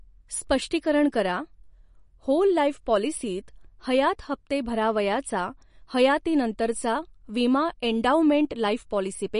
स्पष्टीकरण करा, whole life पॉलिसीत हयात हप्ते भरावयाचा हयातीनंतरचा विमा एंडाउमेंट लाईफ पॉलिसीपेक्षा